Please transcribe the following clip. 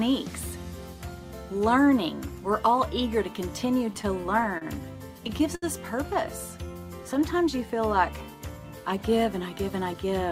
techniques, Learning. We're all eager to continue to learn. It gives us purpose. Sometimes you feel like, I give and I give and I give,